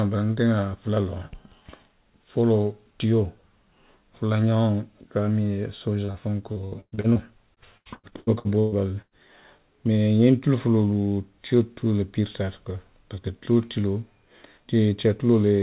bala, nte nŋa loŋ ko fula loŋ; foloo, tiyoo. fulanjaŋo i ka a fo miŋ ye soojaa, fenkoo, benoo; tuloo ka bo wolu bala le. mee ňiŋ tulu fuloolu. tiyoo tuloo le piirita i ti parisiko tiyoo tuloo, te tiya tuloo le